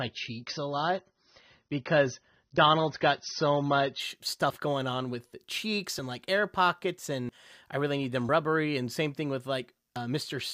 my cheeks a lot because Donald's got so much stuff going on with the cheeks and like air pockets, and I really need them rubbery. And same thing with like uh, Mr.